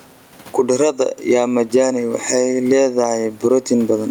Khudradda ya majani waxay leedahay borotiin badan.